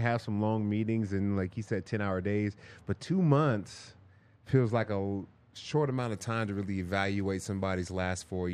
have some long meetings and, like he said, 10 hour days, but two months feels like a short amount of time to really evaluate somebody's last four